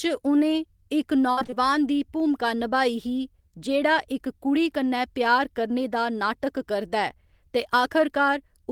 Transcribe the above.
च उ'नें इक नौजवान दी भूमका नभाई ही जेह्‌‌ड़ा इक कुड़ी कन्नै प्यार करने दा नाटक करदा ऐ ते आखरकार